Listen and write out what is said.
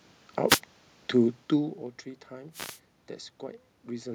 up to two or three times that's quite